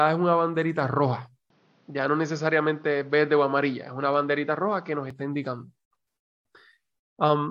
es una banderita roja, ya no necesariamente es verde o amarilla, es una banderita roja que nos está indicando.